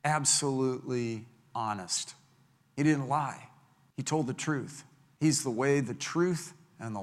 absolutely honest. He didn't lie, he told the truth. He's the way, the truth, and the